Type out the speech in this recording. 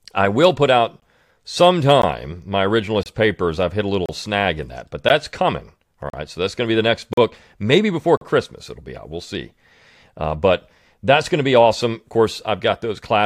I will put out sometime my originalist papers. I've hit a little snag in that, but that's coming. All right, so that's going to be the next book. Maybe before Christmas it'll be out. We'll see. Uh, but that's going to be awesome. Of course, I've got those classes